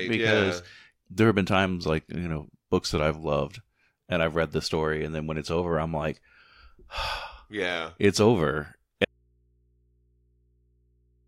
Because yeah. there have been times like you know books that I've loved and I've read the story, and then when it's over, I'm like, yeah, it's over. And